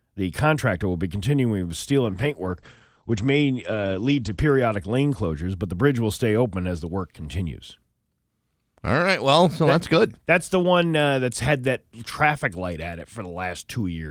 The contractor will be continuing with steel and paint work, which may uh, lead to periodic lane closures, but the bridge will stay open as the work continues. All right. Well, so that, that's good. That's the one uh, that's had that traffic light at it for the last two years.